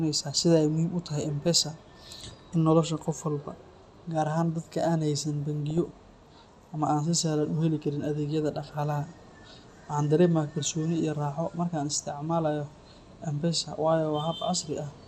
muujinaysaa sida ay muhiim u tahay M-pesa in nolosha qof walba, gaar ahaan dadka aan haysan bangiyo ama aan si sahlan u heli karin adeegyada dhaqaalaha. Waxaan dareemaa kalsooni iyo raaxo marka aan isticmaalayo M-pesa, waayo waa hab casri ah